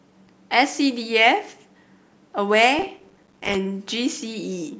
S C D F AWARE and G C E